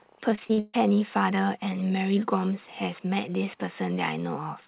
Percy Pennefather and Mary Gomes has Met This Person that I know of